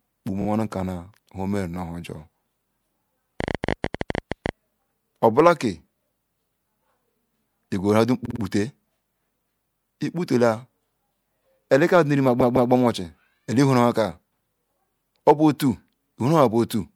kpome onu cannal nu nhan omerun bu hon jor obolake iguru han dum kpotal ikpotala elika zinurima ikpamo oche eli ihuron han ka azi obo otu ihurohan bo ta